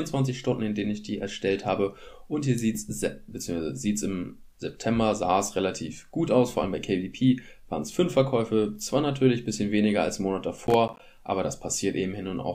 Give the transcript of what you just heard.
24 Stunden, in denen ich die erstellt habe. Und hier sieht es, beziehungsweise sieht im September sah es relativ gut aus, vor allem bei KVP waren es fünf Verkäufe, zwar natürlich ein bisschen weniger als im Monat davor, aber das passiert eben hin und auch